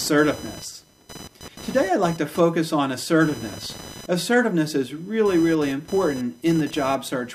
assertiveness. Today, I'd like to focus on assertiveness. Assertiveness is really, really important in the job search